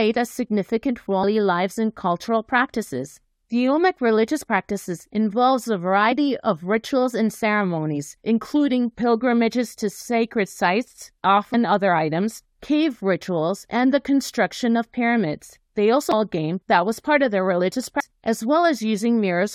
a significant role daily lives and cultural practices. The Olmec religious practices involves a variety of rituals and ceremonies, including pilgrimages to sacred sites, offerings and other items, cave rituals, and the construction of pyramids. They also ball game that was part of their religious as well as using mirrors